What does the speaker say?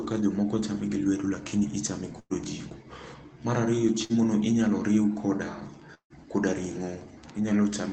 ka jomoko chame gi lwedo lakini ichame kod ojiko. Mar ariyo chiemo no inyalo riw koda koda ring'o. Inyalo chame